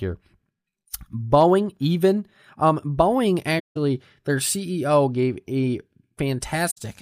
here. Boeing, even. Um, Boeing actually, their CEO gave a fantastic